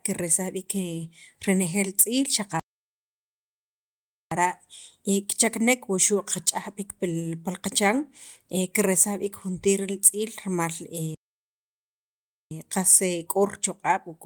kirelsaj b'iik renejeel tz'iil xaqara' kichakanek wuxu' qach'aj b'iik pil qachan kirelsaj b'iik juntir li tz'iil rimal qas k'o richoq'ab'